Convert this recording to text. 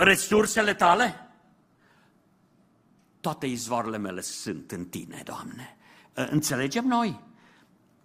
resursele tale? toate izvoarele mele sunt în tine, Doamne. Ă, înțelegem noi?